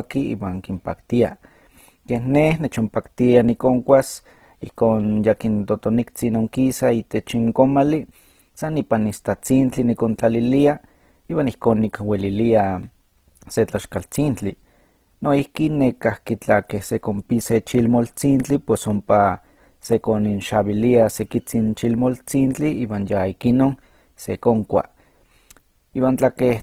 iwan kinpaktia. Keh neh nechonpaktia nikonkuas ihkon yakin totoniktzin onkisa itech n komalli, san ipan istatzintli nikontlalilia iwan ihkon nikwelilia se tlaxkaltzintli. Noihki nekahki tla keh sekompi se chilmoltzintli pues ompa sekoninxawilia sekitzin chilmoltzintli iwan ya ikinon sekonkua. Iwan tla keh